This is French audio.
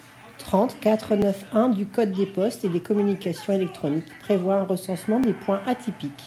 trente-quatre-neuf-un du code des postes et des communications électroniques prévoit un recensement des points atypiques.